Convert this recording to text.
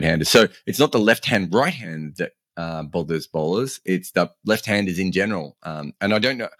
right-handers. So it's not the left hand, right hand that uh, bothers bowlers. It's the left handers in general. Um, and I don't know.